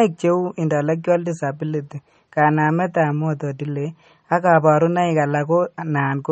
cheuu: Intellectual disability, kanamet ab motor delay, ag kabarunaik alak ko nan